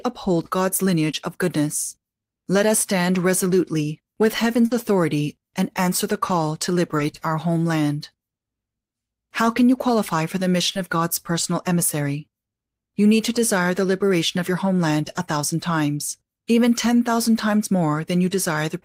uphold God's lineage of goodness. Let us stand resolutely with heaven's authority and answer the call to liberate our homeland. How can you qualify for the mission of God's personal emissary? You need to desire the liberation of your homeland a thousand times, even 10,000 times more than you desire the